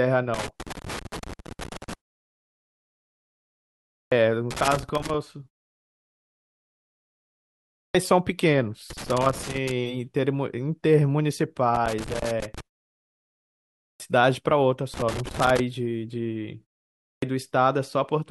terra, não. É, no caso, como eu. sou- mas são pequenos. São assim, intermu- intermunicipais. É cidade para outra só. Não sai de, de... do estado é só Porto